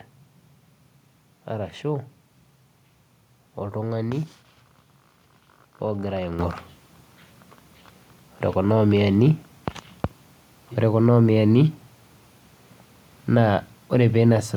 arashu oltung'ani ogira aing'or. Ore kuna omiani, ore kuna omiani naa ore pee inosita